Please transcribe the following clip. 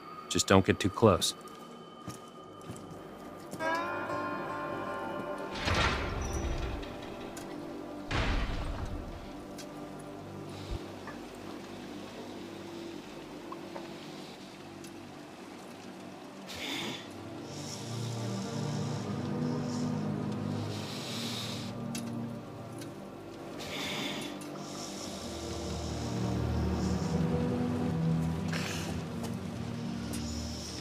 Just don't get too close.